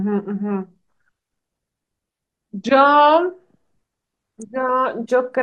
ujú. Yo, yo, yo